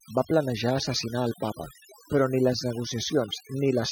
Va planejar assassinar al Papa, però ni les negociacions ni